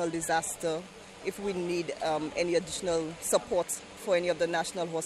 disaster, if we need um, any additional support for any of the national